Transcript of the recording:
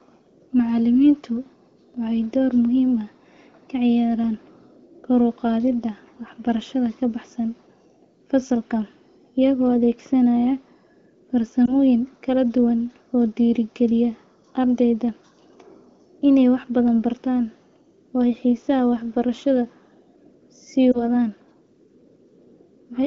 Macallimiinta waxay door muhiim ah ka ciyaaraan kor u qaadida waxbarashada ka baxsan fasalka iyagoo adeegsanaya farsamooyin kala duwan oo dhiirrigeliya ardayda inay waxbadan bartaan oo ay xiisaha waxbarashada sii wadaan. Waxay